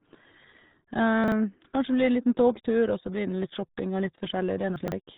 Kanskje det blir en liten togtur, og så blir det nå litt shopping og litt forskjellig, det er nå slik.